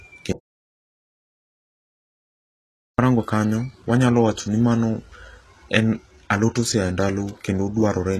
Kendo Kawarango kanyo, wanyalo wacho ni mano en alot ma osea e ndalo kendo dwarore